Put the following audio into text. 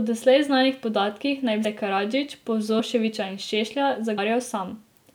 doslej znanih podatkih naj se Karadžić, po vzoru Miloševića in Šešlja, zagovarjal sam.